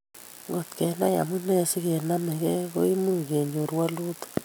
"Ngot kenai amunee sikenamgei ko imuuch kenyoru walutik ",